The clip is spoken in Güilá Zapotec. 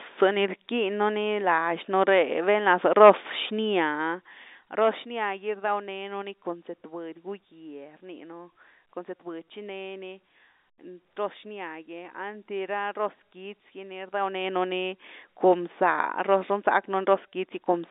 za ni rckinnu ni lax nú re, vlna za roz xnya’ah, roz xnya gy rdaw nenu ni cun zëtbudy guyé rninu, cun zëtbudy tchineni roz xnya gy, einty ra roz quitz gy ni rdaw né nú ni cun bzá runzack nú roz quitz gy cun